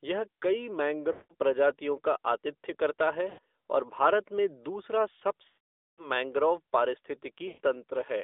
यह कई मैंग्रोव प्रजातियों का आतिथ्य करता है और भारत में दूसरा सबसे मैंग्रोव पारिस्थितिकी तंत्र है।